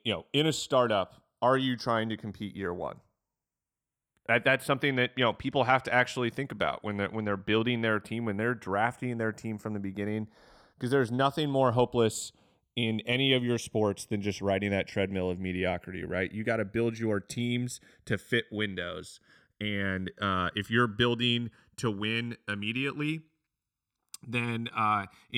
you know, in a startup, are you trying to compete year one? That, that's something that you know people have to actually think about when they're when they're building their team, when they're drafting their team from the beginning, because there's nothing more hopeless in any of your sports than just riding that treadmill of mediocrity, right? You got to build your teams to fit windows, and uh, if you're building to win immediately, then uh,